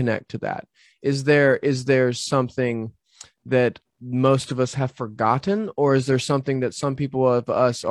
connect to that. Is there is there something that most of us have forgotten, or is there something that some people of us